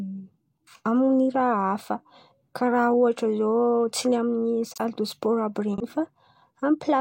amy raha hafa. Karà ohatra zao tsy ny amin’ny sal de spôro àby ren̈y fa amy plasy